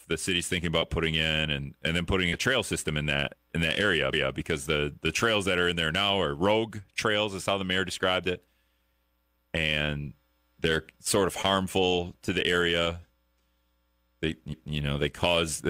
The city's thinking about putting in and and then putting a trail system in that in that area because the the trails that are in there now are rogue trails. Is how the mayor described it, and they're sort of harmful to the area. They you know they cause the